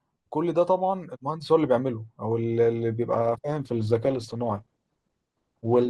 كل ده طبعا المهندس هو اللي بيعمله او ال- اللي بيبقى فاهم في الذكاء الاصطناعي والذكاء